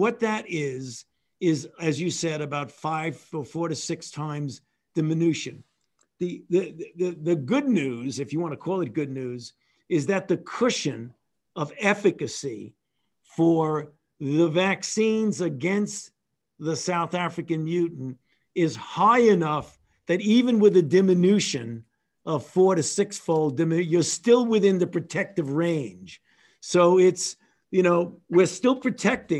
that is, is, as you said, about five or four to six times diminution. The, the, the, the good news, if you want to call it good news, is that the cushion of efficacy for the vaccines against the South African mutant is high enough that even with a diminution of four to six fold, you're still within the protective range. So it's, you know, we're still protecting